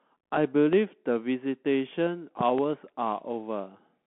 I believe that visitation hours are over